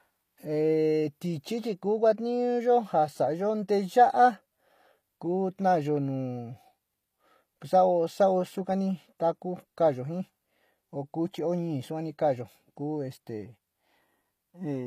E tichi chi ku kuantiunyo ja sa´ayo nte ya´a, ku taayo nu saa, saa sokani’ ku kaayo ji o kuuchio ñii suani kaayo kuu este,